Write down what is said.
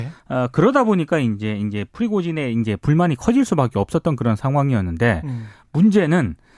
어, 그러다 보니까 이제 이제 프리고진의 이제 불만이 커질 수밖에 없었던 그런 상황이었는데 음. 문제는